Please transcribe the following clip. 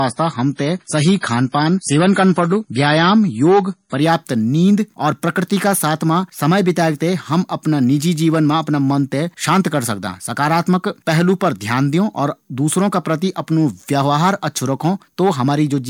वास्ता हम थें सही खानपान कू सेवन करना पड़लू। योग, व्यायाम, प्रयाप्त नींद और प्रकृति का साथ मा समय बितेक थें हम अपना निजी जीवन मा अपना मन थें शांत कर सकदां। सकारात्मक पहलु पर ध्यान द्यो और दूसरा का प्रति अपणु व्यवहार अछू रखो तो हमारी